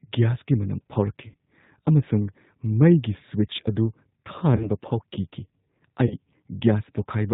ꯒ꯭ꯌꯥꯁꯀꯤ ꯃꯅꯝ ꯐꯥꯎꯔꯛꯈꯤ ꯑꯃꯁꯨꯡ ꯃꯩꯒꯤ ꯁ꯭ꯋꯤꯆ ꯑꯗꯨ ꯊꯥꯟꯕ ꯐꯥꯎ ꯀꯤꯈꯤ ꯫ ꯒꯦꯁ ꯄꯣꯈꯥꯏꯕ